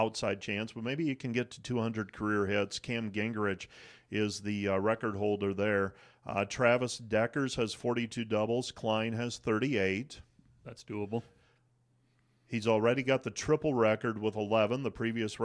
outside chance, but maybe you can get to 200 career hits. Cam Gingrich is the uh, record holder there. Uh, Travis Deckers has 42 doubles. Klein has 38. That's doable. He's already got the triple record with 11. The previous